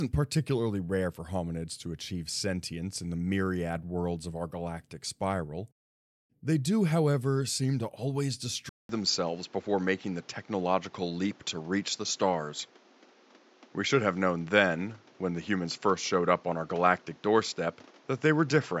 particularly rare for hominids to achieve sentience in the myriad worlds of our galactic spiral. They do, however, seem to always destroy themselves before making the technological leap to reach the stars. We should have known then, when the humans first showed up on our galactic doorstep, that they were different.